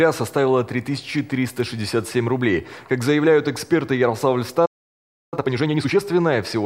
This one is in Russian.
составила 3367 рублей. Как заявляют эксперты Ярославльстата, понижение несущественное, всего